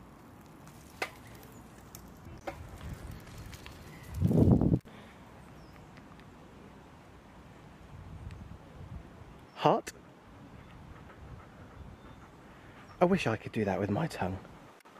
Hot. I wish I could do that with my tongue.